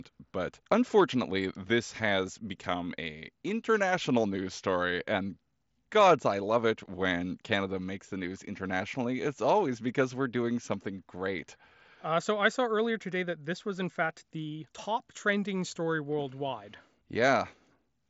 but unfortunately, this has become a international news story, and gods, I love it when Canada makes the news internationally. It's always because we're doing something great. Uh, so I saw earlier today that this was in fact the top trending story worldwide. Yeah,